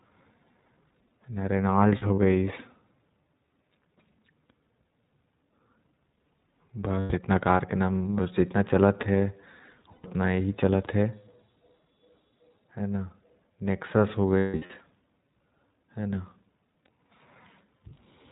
रिनॉल्ट हो गइस आऊ शेवरोलेट हो गइस टोयोटा हो गइस।